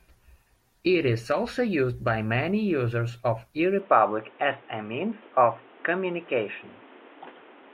It is also used by many users of eRepublik as a means of communication.